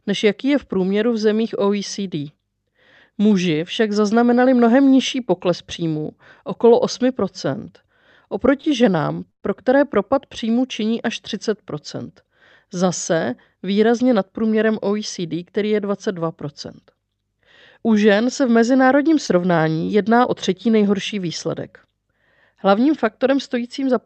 než jaký je v průměru v zemích OECD. Muži však zaznamenali mnohem nižší pokles příjmů, okolo 8%, oproti ženám, pro které propad příjmu činí až 30% zase výrazně nad průměrem OECD, který je 22 U žen se v mezinárodním srovnání jedná o třetí nejhorší výsledek. Hlavním faktorem stojícím za